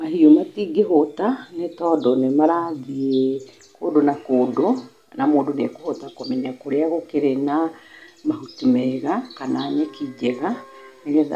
Mahiũ matingĩhũta, nĩtondũ nĩmarathiĩ kũndũ na kũndũ na mũndũ nĩ akũhota kũmenya kũrĩa gũkĩrĩ na mahuti mega kana nĩkĩ kĩega nĩgetha